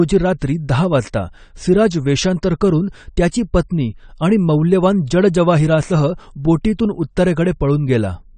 रोजी रात्री दहा वाजता, सिराज वेषांतर करून त्याची पत्नी आणि मौल्यवान जडजवाहिरासह बोटीतून उत्तरेकडे पळून गेला.